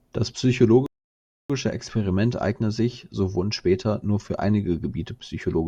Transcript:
Das psychologische Experiment eigne sich, so Wundt später, nur für einige Gebiete psychologischer